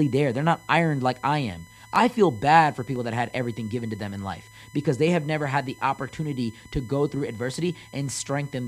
there. They're not ironed like I am. I feel bad for people that had everything given to them in life because they have never had the opportunity to go through adversity and strengthen